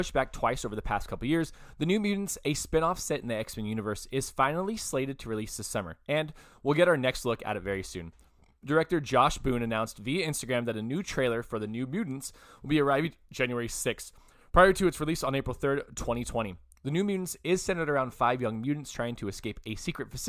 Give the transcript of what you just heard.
pushed back twice over the past couple years, The New Mutants, a spin off set in the X Men universe, is finally slated to release this summer, and we'll get our next look at it very soon. Director Josh Boone announced via Instagram that a new trailer for The New Mutants will be arriving January 6th, prior to its release on April 3rd, 2020. The New Mutants is centered around five young mutants trying to escape a secret